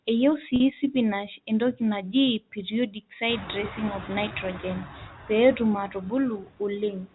eyieu sii sipinash entoki naji periodic side dressing of nitrogen pee etum aatubulu oleng